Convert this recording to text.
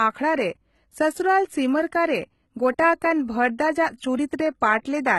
ᱟᱠᱷᱲᱟ ᱨᱮ ᱥᱚᱥᱩᱨᱟᱞ ᱥᱤᱢᱟᱨ ᱠᱟᱼᱨᱮ ᱜᱚᱴᱟ ᱟᱠᱟᱱ ᱵᱷᱚᱨᱫᱟᱡᱽᱼᱟᱜ ᱪᱩᱨᱤᱛ ᱨᱮ ᱯᱟᱴᱷ ᱞᱮᱫᱟᱭ